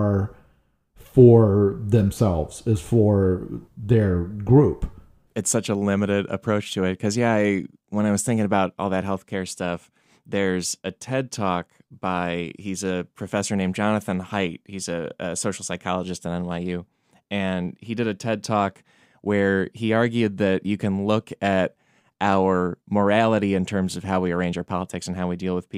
are for themselves, is for their group. It's such a limited approach to it. Because, yeah, I, when I was thinking about all that healthcare stuff, there's a TED talk by, he's a professor named Jonathan Haidt. He's a, a social psychologist at NYU. And he did a TED talk where he argued that you can look at our morality in terms of how we arrange our politics and how we deal with